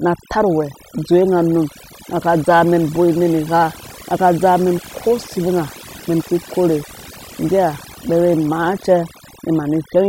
na tarh uwɛh dzowɛ nga num nga ka dza mɛn boi mɛn gha nga ka dza mɛn ko sebina mɛn boi mɛn gha nga ka dza mɛn ko sebina mɛn ki korhe ngga ha mɛn ba maa cɛ ni mani whɛng